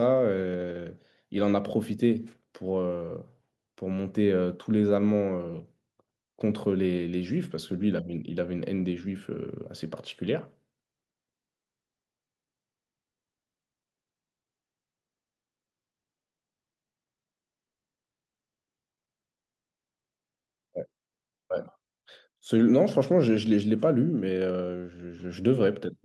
ça, euh, il en a profité pour, euh, pour monter euh, tous les Allemands euh, contre les, les Juifs, parce que lui, il avait une, il avait une haine des Juifs euh, assez particulière. Ouais. Ce- non, franchement, je ne l'ai je l'ai pas lu, mais euh, je, je- je devrais peut-être.